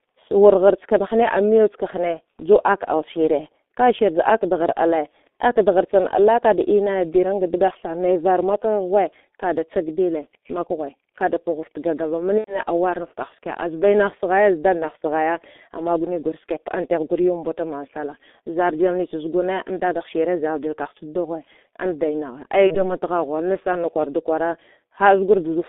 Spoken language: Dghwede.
wargahr chika ne a milch kane ka juwa da ak ubelle shire, ka'a shire da ak deghare chine alle ka de inaye, degu bir nega, nay vara. Mafa wwe ka e da chegedi ke maga huwe kala da paghuw ff gagava mimma a warnanif kaghe ska az bay haghane gha saghaya, dad gh nagha saghaya, a magu ne gure ske a paden tigh gure yuwe mbufa man sala zar della zuguna ah dadheshire, zardill kagha ah bay ghnagha ai game dagharwa, deghau ghusa, ai ni na kuwar manda kuwara hala zugure juwa ff